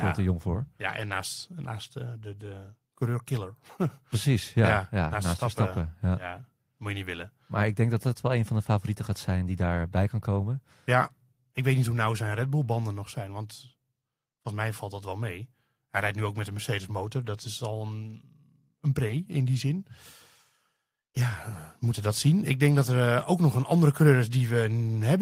veel te jong voor. Ja, en naast, naast eh, de, de coureur-killer. Precies, ja. ja, ja naast, naast stappen, ja. moet je niet willen. Maar ik denk dat dat wel een van de favorieten gaat zijn die daarbij kan komen. Ja, ik weet niet hoe nauw zijn Red Bull-banden nog zijn, want volgens mij valt dat wel mee. Hij rijdt nu ook met een Mercedes-motor, dat is al een, een pre in die zin. Ja, we moeten dat zien. Ik denk dat er eh, ook nog een andere coureur is die we hebben